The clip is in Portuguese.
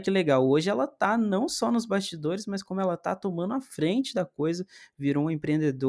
que legal, hoje ela tá não só nos bastidores, mas como ela tá tomando a frente da coisa, virou uma empreendedora